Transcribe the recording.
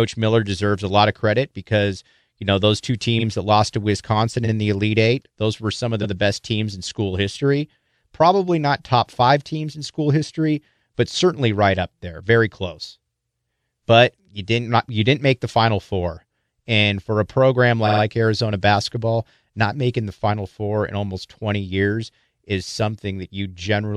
Coach Miller deserves a lot of credit because you know, those two teams that lost to Wisconsin in the Elite Eight, those were some of the best teams in school history. Probably not top five teams in school history, but certainly right up there, very close. But you didn't not, you didn't make the Final Four, and for a program like Arizona basketball, not making the Final Four in almost 20 years is something that you generally